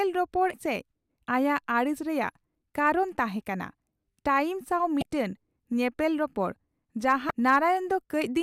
ᱧᱮᱯᱮᱞᱨᱚᱯᱚᱲ ᱥᱮᱡ ᱟᱭᱟᱜ ᱟᱲᱤᱥ ᱨᱮᱭᱟᱜ ᱠᱟᱨᱚᱱ ᱛᱟᱦᱮᱸᱠᱟᱱᱟ 'ᱴᱟᱭᱤᱢ' ᱥᱟᱣ ᱢᱤᱫᱴᱮᱱ ᱧᱮᱯᱮᱞᱨᱚᱯᱚᱲ, ᱡᱟᱦᱟᱸ ᱱᱟᱨᱟᱭᱚᱱ ᱫᱚ ᱠᱟᱹᱪᱫᱤᱱ